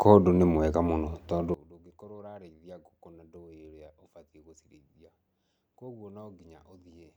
ũndũ nĩ mwega mũno. Tondũ ndũngĩkorwo ũrarĩithia ngũkũ na ndũĩ ũrĩa ũbatie gũcirĩithia. Koguo no nginya uthiĩ